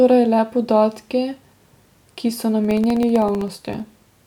torej le podatki, ki so namenjeni javnosti.